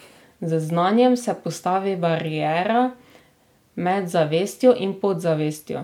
Z znanjem se postavi bariera med zavestjo in podzavestjo.